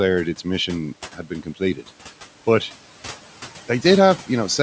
declared its mission had been completed, but they did have, you know, say